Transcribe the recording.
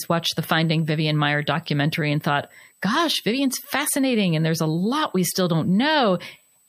watched the Finding Vivian Maier documentary and thought, gosh, Vivian's fascinating and there's a lot we still don't know.